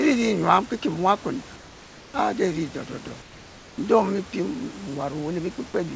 iriri nyuam che mua kuen o'peri dodo do nde omi-pie nwar oweh e'lebikpekpe